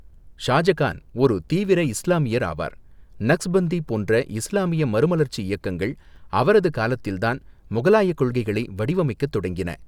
ஷாஜகான் ஒரு தீவிர இஸ்லாமியர் ஆவார், நக்ஸ்பந்தி போன்ற இஸ்லாமிய மறுமலர்ச்சி இயக்கங்கள் அவரது காலத்தில்தான் முகலாயக் கொள்கைகளை வடிவமைக்கத் தொடங்கின.